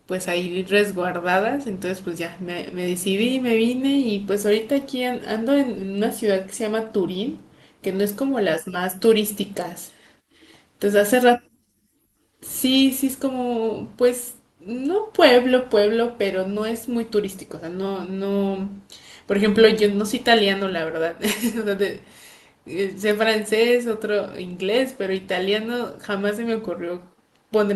pues ahí resguardadas. Entonces, pues ya me, me decidí, y me vine y pues ahorita aquí an- ando en una ciudad que se llama Turín, que no es como las más turísticas. Entonces hace rato Sí, sí es como, pues, no pueblo, pueblo, pero no es muy turístico, o sea, no, no, por ejemplo, yo no soy italiano, la verdad, O sea, de- eh, sé francés, otro inglés, pero italiano jamás se me ocurrió ponerme